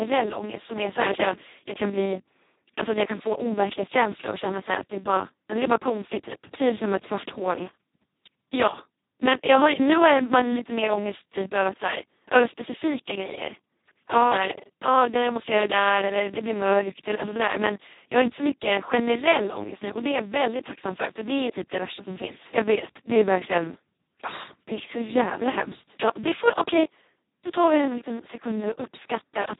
generell ångest som är så här att jag, jag kan bli Alltså att jag kan få overklighetskänslor och känna så att det är bara, alltså det är bara konstigt typ. Typ som ett svart hål. Ja. Men jag har, nu har man lite mer ångest typ över, att så här, över specifika grejer. Alltså ja. så här, ja, jag måste göra det där eller det blir mörkt eller alltså sådär. Men jag har inte så mycket generell ångest nu och det är jag väldigt tacksam för för det är typ det värsta som finns. Jag vet, det är verkligen, oh, det är så jävla hemskt. Ja, det får, okej, okay. då tar vi en liten sekund nu och uppskattar att